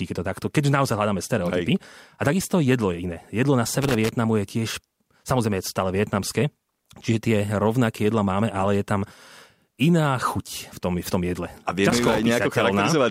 keď to takto, keďže naozaj hľadáme stereotypy. Hej. A takisto jedlo je iné. Jedlo na severe Vietnamu je tiež, samozrejme je stále vietnamské, čiže tie rovnaké jedla máme, ale je tam iná chuť v tom, v tom jedle. A vieme ju aj nejako charakterizovať,